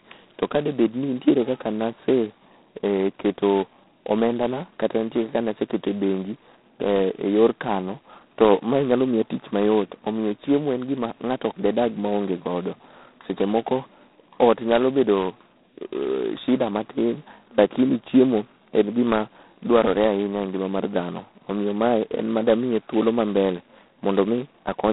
To kadebed ni nitie kaka nase keto omendana kata nitie kaka naseketo e bengi e yor kano, to mae nyalo miya tich mayot. Omiyo chiemo en gima ng'at ok dedag maonge godo. Seche moko, ot nyalo bedo shida matin, lakini chiemo en gima dwarore ahinya e ngima mar dhano. Omiyo mae en madamiye thuolo ma mbele mondo mi akonyra